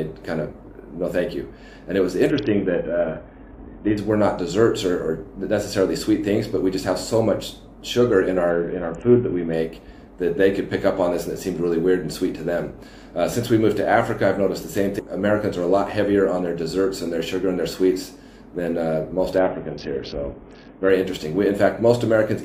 they'd kind of, no thank you. And it was interesting that uh, these were not desserts or, or, necessarily sweet things, but we just have so much sugar in our, in our food that we make that they could pick up on this and it seemed really weird and sweet to them. Uh, since we moved to Africa, I've noticed the same thing. Americans are a lot heavier on their desserts and their sugar and their sweets than uh, most Africans here. So very interesting. We, in fact, most Americans